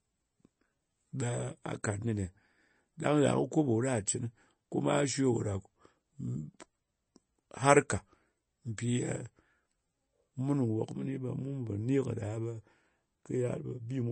Ɓa kàt nɨne. Ɗang gha kɨ koɓo ɗa cɨnɨ. Kuma gha shwe kò ɗa, har ka. Mpì ye mun nwòk mini ɓe mu pò ni kɨ ɗa, ɓe bi mu